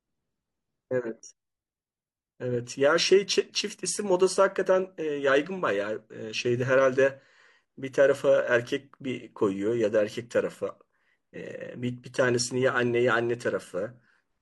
evet. Evet ya şey çi- çift isim modası hakikaten e, yaygın bayağı. E, şeyde herhalde bir tarafa erkek bir koyuyor ya da erkek tarafı. E, bir, bir tanesini ya anne ya anne tarafı.